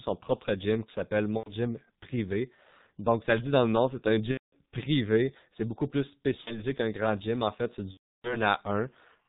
son propre gym qui s'appelle Mon Gym Privé. Donc, ça le dit dans le nom, c'est un gym privé. C'est beaucoup plus spécialisé qu'un grand gym. En fait, c'est du à 1.